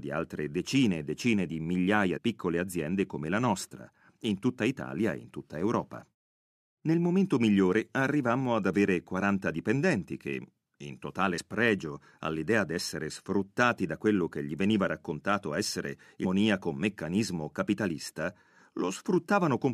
di altre decine e decine di migliaia piccole aziende come la nostra, in tutta Italia e in tutta Europa. Nel momento migliore arrivammo ad avere 40 dipendenti che, in totale spregio all'idea d'essere sfruttati da quello che gli veniva raccontato essere il demoniaco meccanismo capitalista, lo sfruttavano con